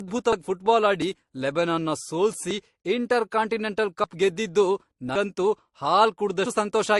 ಅದ್ಭುತ್ವಾಗ್ football ಆಡಿ ಲೆಬನಾನ್ನ ಸೋಲ್ಸಿ ಇಂಟರ್ಕಾಂಟಿನೆಂಟಲ್ ಕಪ್ ಗೆದ್ದಿದ್ದು ನಂಗಂತೂ ಹಾಲ್ ಕುಡ್ದಷ್ಟ್ ಸಂತೋಷ